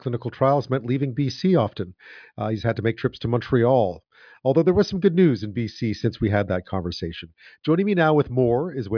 clinical trials meant leaving BC often. Uh, he's had to make trips to Montreal, although there was some good news in BC since we had that conversation. Joining me now with more is